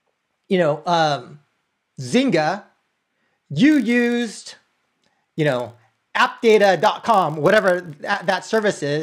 you know, um, Zynga, you used, you know, appdata.com, whatever that, that service is.